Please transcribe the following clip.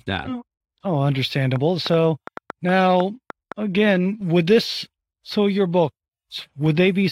that? Oh, oh understandable. So now, again, would this so your books, would they be